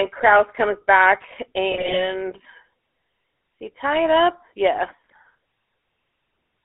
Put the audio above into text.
then Crouse comes back and is he tied up? Yes.